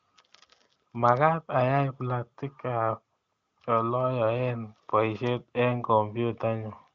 Magaat ayat plakitab oloyoen boishet eng kompyutainyu